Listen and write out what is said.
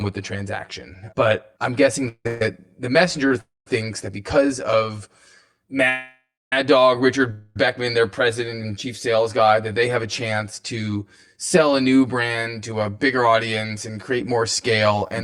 with the transaction but i'm guessing that the messenger thinks that because of Mad Dog, Richard Beckman, their president and chief sales guy, that they have a chance to sell a new brand to a bigger audience and create more scale, and